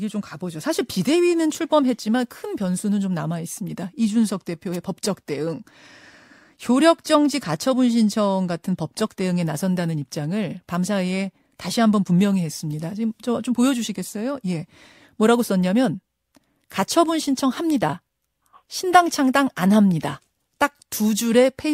를좀 가보죠. 사실 비대위는 출범했지만 큰 변수는 좀 남아 있습니다. 이준석 대표의 법적 대응. 효력정지 가처분 신청 같은 법적 대응에 나선다는 입장을 밤사이에 다시 한번 분명히 했습니다. 지금 저 좀 보여주시겠어요? 예. 뭐라고 썼냐면, 가처분 신청합니다. 신당 창당 안 합니다. 딱 두 줄의